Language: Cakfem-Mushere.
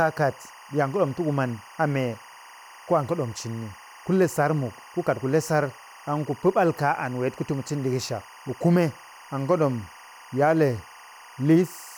kaa kat, ɓe yi an kɨ ɗom ti ku man a mee ku an kɨ ɗom cin ni. Ku le sar muk, ku kat ku le sar, ɗang ku pɨ ɓal kaa an weet ku ti mu cin ɗi kɨshak, ɓe kume, an kɨ ɗom yi a le liis